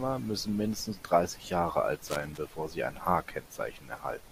müssen mindestens dreißig Jahre alt sein, bevor sie ein H-Kennzeichen erhalten.